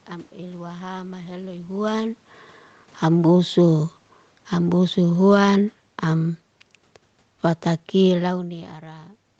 am elowaham heloy huan hambusu. Hambusu huan am fatakilaune ara